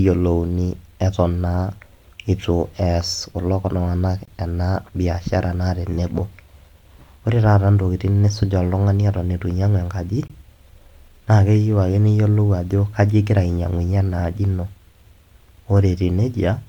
nyiolouni eton naa eitu eas kulo tungana ena biashara naa tenebo, ore taata ntokitin nisuj oltungani eton eitu einyangu enkaji naa keyieu ake niyiolou ajo kai ingira ainyangunye ena aji ino ,ore etiu nejia,